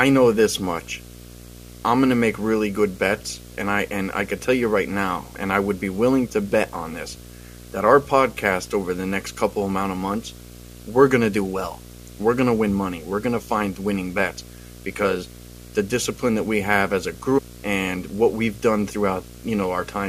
I know this much. I'm going to make really good bets and I and I could tell you right now and I would be willing to bet on this that our podcast over the next couple amount of months we're going to do well. We're going to win money. We're going to find winning bets because the discipline that we have as a group and what we've done throughout, you know, our time